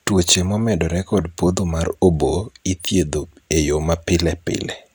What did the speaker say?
tuoche momedore kod podho mar obo ithiedho eyo ma pile pile